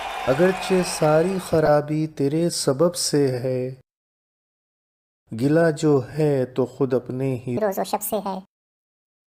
अगरचे सारी खराबी तेरे सबब से है गिला जो है तो खुद अपने ही रोज़ो शब से है